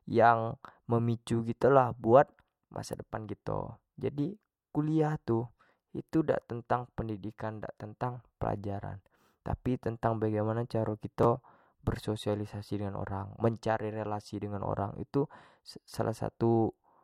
yang memicu kito lah buat masa depan kito jadi kuliah tu, itu dak tentang pendidikan dan tentang pelajaran tapi tentang bagaimano caro kito, bersosialisai dengan orang, mencari relasi dengan orang, itu salah satu